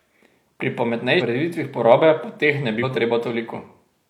Pri pametnejši razporeditvi porabe pa teh ne bilo treba toliko.